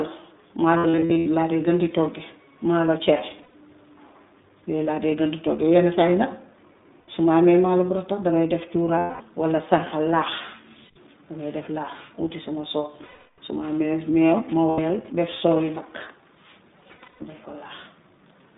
Maalo lañ de laa dee gën di toggee, maalo cere. Yooyu laa dee gën di toggee. Yenn saa yi nag, su ma amee maaloo bu rattax, damay def cuuraay walla sànqal laax. Damay def laax wuti suma soow. Su ma amee meew ma woyal def soow mi nag, ma def ko laax.